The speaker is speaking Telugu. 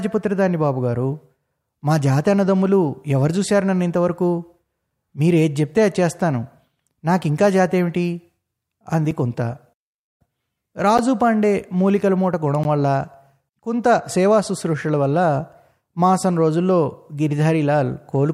రాజపుత్రదాన్ని బాబుగారు మా జాతి అన్నదమ్ములు ఎవరు చూశారు నన్ను ఇంతవరకు మీరు ఏది చెప్తే అది చేస్తాను నాకు ఇంకా జాతి ఏమిటి అంది కుంత రాజు పాండే మూలికల మూట గుణం వల్ల కుంత సేవా శుశ్రూషల వల్ల మాసం రోజుల్లో గిరిధారిలాల్ కోలుకొని